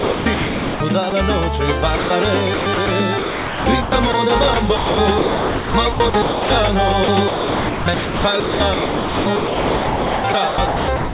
contigo toda la noche, bailaré, ritmo de mambo, mambo de verano, me gusta el verano, pero yo tengo que